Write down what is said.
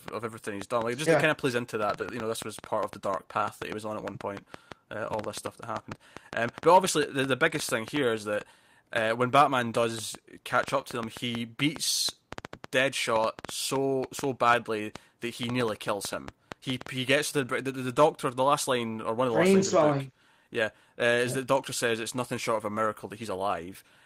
of everything he's done, like just yeah. it kind of plays into that. That you know this was part of the dark path that he was on at one point. Uh, all this stuff that happened. Um, but obviously the the biggest thing here is that uh, when Batman does catch up to them, he beats Deadshot so so badly that he nearly kills him. He he gets the the, the doctor the last line or one of the last lines. Swelling. Yeah, uh, as the doctor says, it's nothing short of a miracle that he's alive.